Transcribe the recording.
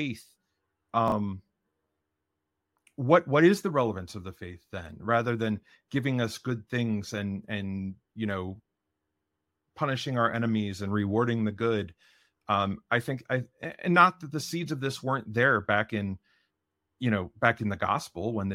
Um, what what is the relevance of the faith then rather than giving us good things and and you know punishing our enemies and rewarding the good. Um, I think I and not that the seeds of this weren't there back in you know back in the gospel when